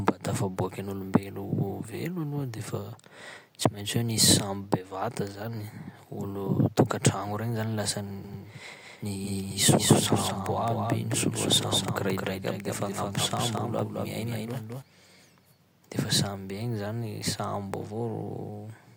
ahatafaboaky ny olombelo ho velo aloha de fa tsy maintsy hoe nisy sambo bevata zany, olo- tokantragno regny zany lasa n- ni- nisolo sambo aby igny, soloa sambo kiraidraiky aby de fa agnabo sambo olo aby miaina aloha, de fa samby egny zany sambo avao ro